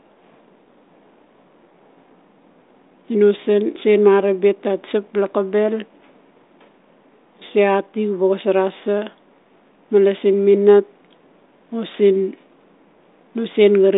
no san sen marabia ta tsap lokobel se at uba xosara sa male sin minat o siin no sen